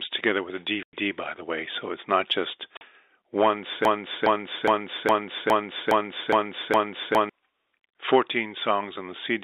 together with a DVD, by the way, so it's not just one set 14 songs on the CD